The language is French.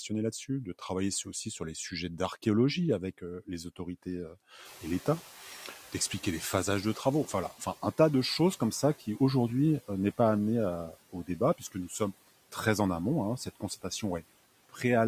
questionné là-dessus, de travailler aussi sur les sujets d'archéologie avec euh, les autorités et l'État, d'expliquer les phasages de travaux, enfin, un tas de choses comme ça qui aujourd'hui n'est pas amené au débat puisque nous sommes très en amont, hein. cette constatation est préalable